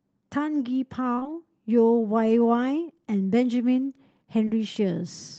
Tan Gee Paw Yeo Wei Wei and Benjamin Henry Sheares